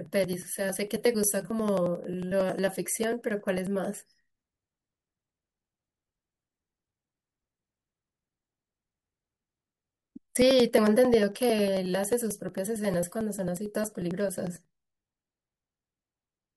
pelis? O sea, sé que te gusta como lo- la ficción, pero ¿cuáles más? Sí, tengo entendido que él hace sus propias escenas cuando son así todas peligrosas.